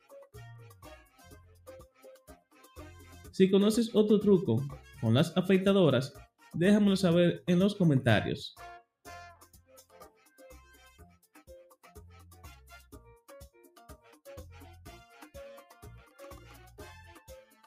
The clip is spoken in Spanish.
Si conoces otro truco con las afeitadoras? Déjamelo saber en los comentarios.